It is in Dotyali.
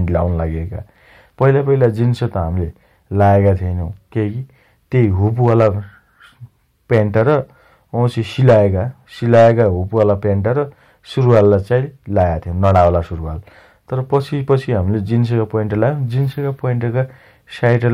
लाउन लागेका । पैला पैला जिन्स त हम्ले लायका थिएनौं । केइकी तेइ हुप वाला प्यान्टा र वाउँछि सिलाएका सिलाएका हुप वाला प्यान्टा र सुरुवाल चाइ लाया थेउ । नणावाला सुरुवाल । तर पछि पछि हम्ले जिन्सका प्वाइन्ट लायौं । जिन्सका प्वाइन्टका साइटलाई